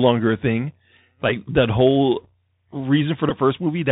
longer a thing. Like that whole reason for the first movie that